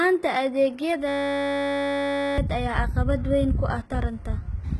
La'aanta adeegyo ayaa caqabad weyn ku ah taranta.